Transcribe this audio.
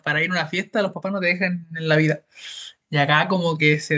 para ir a una fiesta los papás no te dejan en la vida. Y acá como que se